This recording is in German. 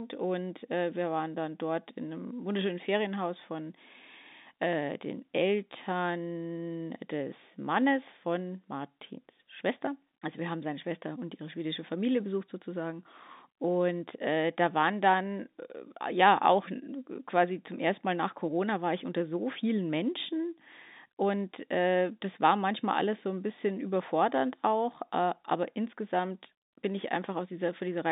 und äh, wir waren dann dort in einem wunderschönen Ferienhaus von äh, den Eltern des Mannes von Martins Schwester. Also wir haben seine Schwester und ihre schwedische Familie besucht sozusagen. Und äh, da waren dann, äh, ja, auch quasi zum ersten Mal nach Corona war ich unter so vielen Menschen. Und äh, das war manchmal alles so ein bisschen überfordernd auch. Äh, aber insgesamt bin ich einfach aus dieser, von dieser